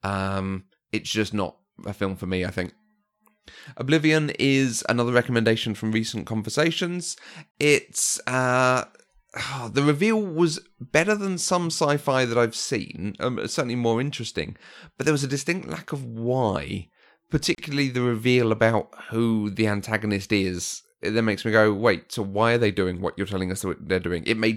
Um, it's just not a film for me, I think. Oblivion is another recommendation from recent conversations. It's. Uh, oh, the reveal was better than some sci-fi that I've seen, um, certainly more interesting, but there was a distinct lack of why particularly the reveal about who the antagonist is it then makes me go, wait, so why are they doing what you're telling us they're doing? It made